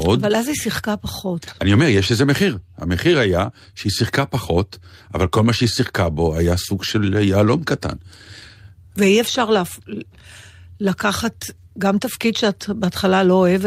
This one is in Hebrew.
מאוד. אבל אז היא שיחקה פחות. אני אומר, יש איזה מחיר. המחיר היה שהיא שיחקה פחות, אבל כל מה שהיא שיחקה בו היה סוג של יהלום קטן. ואי אפשר לה... לקחת גם תפקיד שאת בהתחלה לא אוהבת,